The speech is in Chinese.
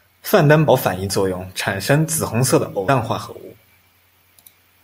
范登堡反应作用产生紫红色的偶氮化合物。